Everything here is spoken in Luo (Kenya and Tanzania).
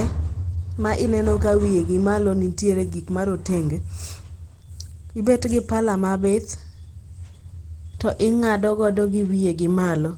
ma ineno ka wiye gi malo nitiere gik marotenge. Ibetgi pala mabith to ing'adogodo gi wiye gi malo.